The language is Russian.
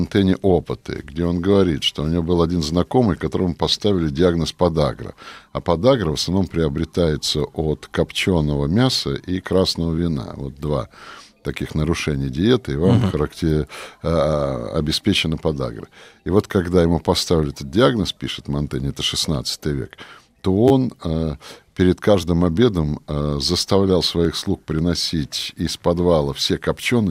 Монтени «Опыты», где он говорит, что у него был один знакомый, которому поставили диагноз подагра. А подагра в основном приобретается от копченого мяса и красного вина. Вот два таких нарушений диеты, и вам угу. характер, а, а обеспечена подагра. И вот когда ему поставили этот диагноз, пишет Монтень, это 16 век, то он а, перед каждым обедом э, заставлял своих слуг приносить из подвала все копчености,